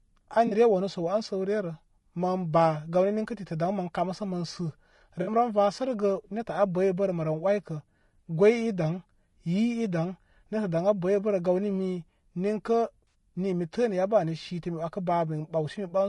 anire wanə səw aw sə́w rerə mən ba gawni ni titi dam mən kaməsə mən sə ren vasə rəgə nettə a bəybərə mə rem oykə goy daŋ yi e dan netta daŋ a bəybərə gawni mi ninkə ni mi tənə yabə ani shiti mi wəkə ba ben ɓawsemi ɓaŋ